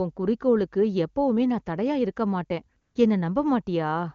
உன் குறிக்கோளுக்கு எப்பவுமே நான் தடையா இருக்கமாட்டேன். என்னை நம்பமாட்டியா?